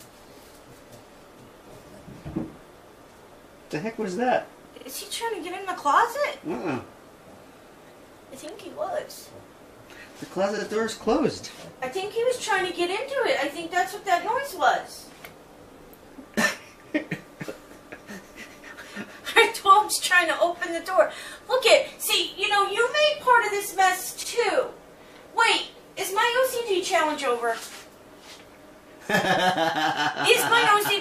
The heck was that? Is he trying to get in the closet? Uh -uh. I think he was. The closet door is closed. I think he was trying to get into it. I think that's what that noise was. I told him trying to open the door. Look at, see, you know, you made part of this mess too. Wait, is my OCD challenge over? is my